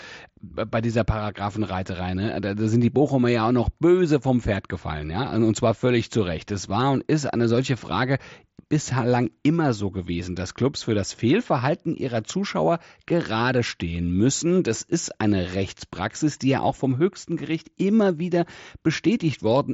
bei dieser Paragraphenreiterei, ne, da, sind die Bochumer ja auch noch böse vom Pferd gefallen, ja, und zwar völlig zu Recht. Es war und ist eine solche Frage bislang immer so gewesen, dass Clubs für das Fehlverhalten ihrer Zuschauer gerade stehen müssen. Das ist eine Rechtspraxis, die ja auch vom höchsten Gericht immer wieder bestätigt worden